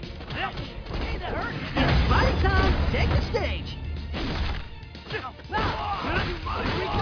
Hey, that hurt! It's Spotty time! Take the stage! Here we